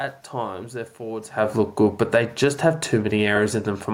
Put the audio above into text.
at times their forwards have looked good, but they just have too many errors in them for